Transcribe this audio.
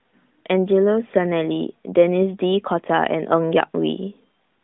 Angelo Sanelli Denis D'Cotta and Ng Yak Whee